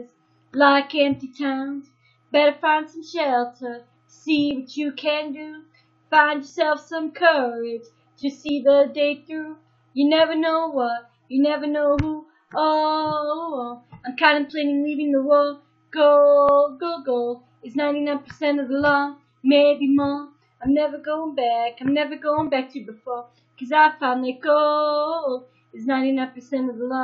like empty towns. Better find some shelter, see what you can do. Find yourself some courage to see the day through. You never know what, you never know who. Oh, I'm contemplating leaving the world. Go. 99% of the law, maybe more. I'm never going back, I'm never going back to before. Cause I found that gold is 99% of the law,